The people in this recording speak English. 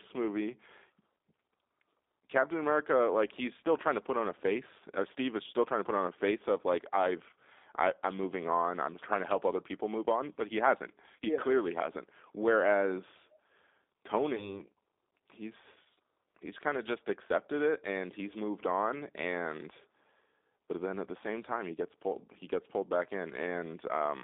this movie Captain America like he's still trying to put on a face. Uh, Steve is still trying to put on a face of like I've I, i am moving on. I'm trying to help other people move on, but he hasn't. He yeah. clearly hasn't. Whereas Tony, he's he's kind of just accepted it and he's moved on and but then at the same time he gets pulled he gets pulled back in and um,